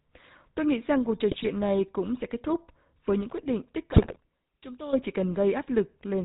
Tôi nghĩ rằng cuộc trò chuyện này cũng sẽ kết thúc với những quyết định tích cực. Chúng tôi chỉ cần gây áp lực lên